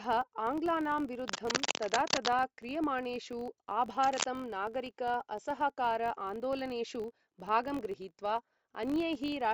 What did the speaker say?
आङ्ग्लानां विरुद्धं तदा तदा क्रियमाणेषु आभारतं नागरिक असहकार आन्दोलनेषु भागं गृहीत्वा, अन्यैः